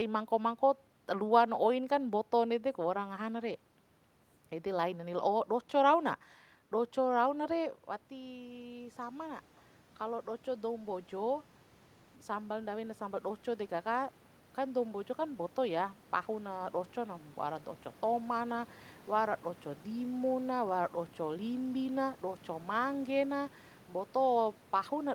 dei mangko mangko lua na oin kan mboto nede ku waura ngaha na re ede lai na ni la'o doco rau na doco rau na re wati sama na kalo doco dou mbojo sambal ndawin sambal doco deka ka kan dou mbojo kan mboto ya pahu na docona wara doco toma na wara doco dimu na wra doco limbi na doco mangge na mboto pahu na